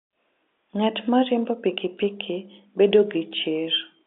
Ng'at ma riembo pikipiki bedo gi chir.